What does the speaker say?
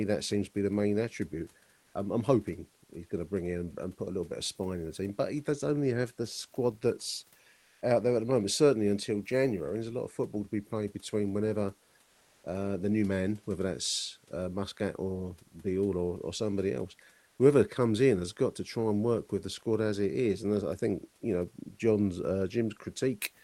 that seems to be the main attribute. Um, I'm hoping he's going to bring in and, and, put a little bit of spine in the team, but he does only have the squad that's out there at the moment. Certainly until January, there's a lot of football to be played between whenever uh, the new man, whether that's uh, Muscat or Beale or or somebody else, whoever comes in has got to try and work with the squad as it is. And I think you know John's uh, Jim's critique